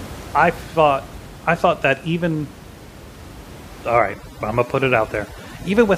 I thought I thought that even all right, I'm gonna put it out there. Even with